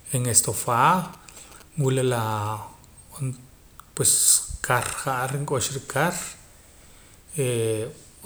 en estofado wila laa pues kar ja'ar nk'uxura kar